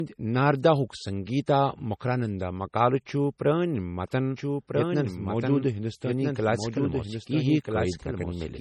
ناردا ہُک سنگیتا مکراندھا مقالہٕ چھِ پرٲنۍ متن یتٮ۪ن موجوٗدٕ ہندوستٲنی کلاسیکل موسیٖقی ہیوۍ قٲیدٕ ہیکَن مِلتھ